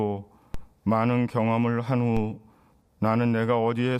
많은 경험을 한 후 나는 내가 어디에